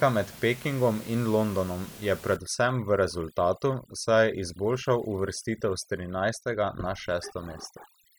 med Pekingom in Londonom je predvsem v rezultatu, saj je izboljšal uvrstitev s trinajstega na šesto mesto.